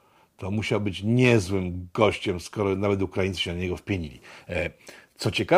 To musiał być niezłym gościem, skoro nawet Ukraińcy się na niego wpienili. E, co ciekawe,